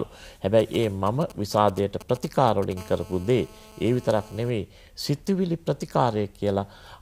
හැබැයි ඒ මම විසාදයට ප්‍රතිකාරොලින් කරපු දේ ඒ විතරක් නෙවෙයි සිතුවිලි ප්‍රතිකාරය කියලා